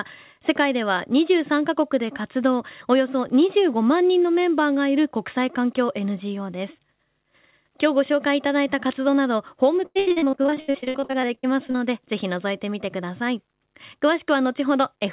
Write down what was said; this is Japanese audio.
世界では23カ国で活動およそ25万人のメンバーがいる国際環境 NGO です今日ご紹介いただいた活動などホームページでも詳しく知ることができますのでぜひ覗いてみてください詳しくは後ほど